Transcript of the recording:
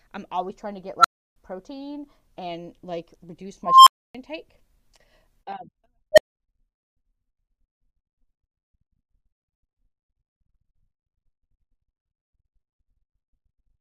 I'm always trying to get protein and like reduce intake. Uh,